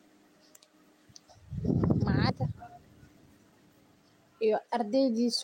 macaliminta iyo